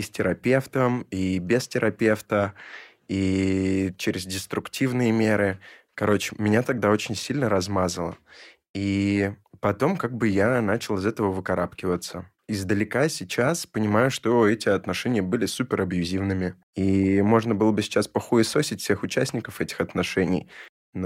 с терапевтом, и без терапевта, и через деструктивные меры. Короче, меня тогда очень сильно размазало. И потом как бы я начал из этого выкарабкиваться. Издалека сейчас понимаю, что эти отношения были супер абьюзивными. И можно было бы сейчас похуесосить всех участников этих отношений.